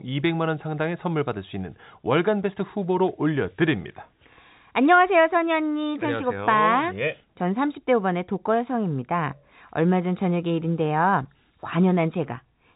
200만 원 상당의 선물 받을 수 있는 월간 베스트 후보로 올려드립니다. 안녕하세요, 선희 언니, 천식 오빠. 예. 전 30대 후반의 독거 여성입니다. 얼마 전 저녁에 일인데요. 관연한 제가